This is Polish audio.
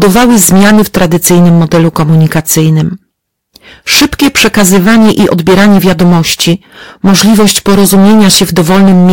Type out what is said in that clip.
spowodowały zmiany w tradycyjnym modelu komunikacyjnym. Szybkie przekazywanie i odbieranie wiadomości, możliwość porozumienia się w dowolnym